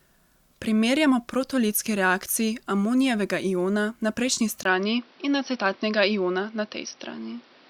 Primerjajmo protolitski reakciji amonijevega iona na prejšnji strani in acetatnega iona na tej strani.